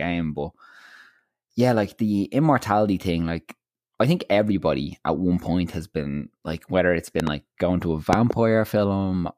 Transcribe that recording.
game. But yeah, like the immortality thing, like I think everybody at one point has been like whether it's been like going to a vampire film